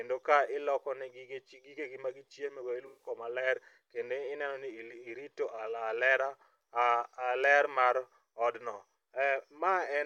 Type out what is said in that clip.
kendo ka iloko negi gigegi magichieme go iluoko maler kendo ineno ni irito a ler mar odno. Ma en